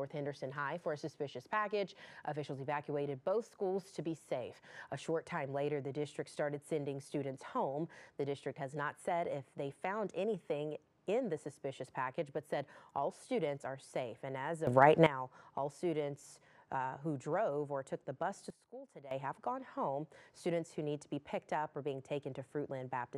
Henderson High for a suspicious package. Officials evacuated both schools to be safe. A short time later, the district started sending students home. The district has not said if they found anything in the suspicious package, but said all students are safe. And as of right now, all students uh, who drove or took the bus to school today have gone home. Students who need to be picked up are being taken to Fruitland Baptist